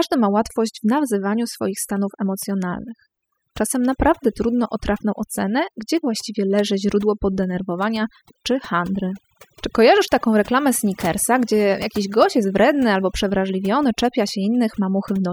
każdy ma łatwość w nazywaniu swoich stanów emocjonalnych. Czasem naprawdę trudno o trafną ocenę, gdzie właściwie leży źródło poddenerwowania czy handry. Czy kojarzysz taką reklamę Snickersa, gdzie jakiś gość jest wredny albo przewrażliwiony, czepia się innych, ma muchy w